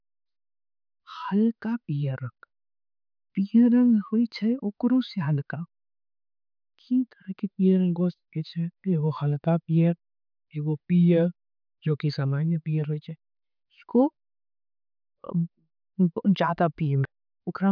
हल्का पियर रंग पियर में तीन रंग होय छे हल्का पियर। कॉमन पियर आऊर एक गाढ़ा पियर ओकरा